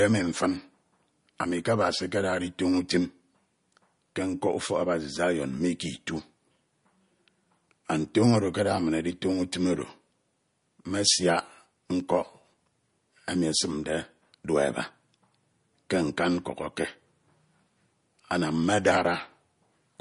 mi mfin ami ke Abasi akade editoño utim ke nkok ufok Abasi zion mi ke itu, toño oro akada mmeditoño utim oro, mmesiek nkok nkuk eke, ansum mmedara